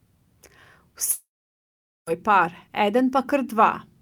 Vsak svoj par, eden pa kar dva.